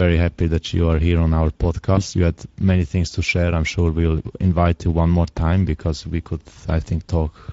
very happy that you are here on our podcast. You had many things to share. I'm sure we'll invite you one more time because we could I think talk